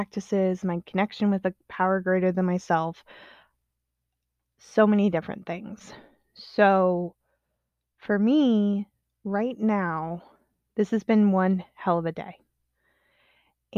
practices, my connection with a power greater than myself, so many different things. So for me, right now, this has been one hell of a day.